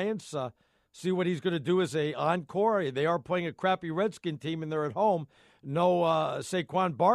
Giants. Uh, see what he's going to do as a encore. They are playing a crappy Redskin team and they're at home. No uh, Saquon